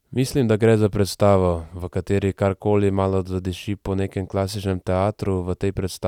Mislim, da gre za predstavo, v kateri kar koli malo zadiši po nekem klasičnem teatru, v tej predstavi